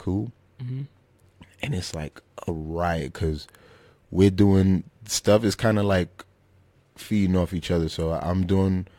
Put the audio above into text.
cool mm-hmm. and it's like a riot because we're doing stuff is kind of like feeding off each other so i'm doing